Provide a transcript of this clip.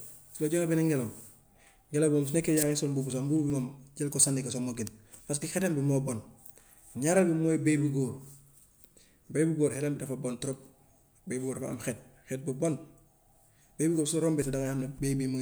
su la joxee benn ngelaw ngelaw boobu su fekkee yaa ngi sol mbubu sax mbubu bi moom jël ko sànni ko sax moo gën parce que xetam bi moo bon. Ñaareel bi mooy bëy bu góor bëy bu góor xetam bi dafa bon trop bëy bu góor dafa am xet, xet bu bon, bëy bu góor su rombee sax dangay xam ne bëy bii mu